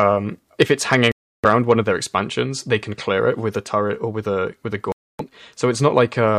Um, if it's hanging around one of their expansions, they can clear it with a turret or with a with a gaunt. So it's not like a,